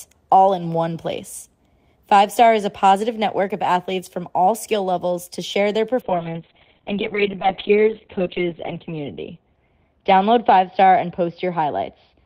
all in one place. Five Star is a positive network of athletes from all skill levels to share their performance and get rated by peers, coaches, and community. Download Five Star and post your highlights.